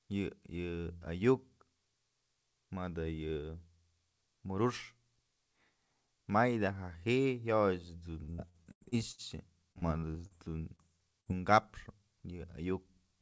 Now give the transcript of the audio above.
yë ayu'uk, mëdë yë amuru'ux may da ja ji'i jayoyëch dun na i'ixë mat's ëjt's dun kaxëp ayu'uk.